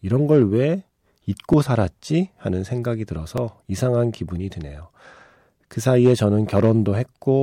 이런 걸 왜 잊고 살았지? 하는 생각이 들어서 이상한 기분이 드네요. 그 사이에 저는 결혼도 했고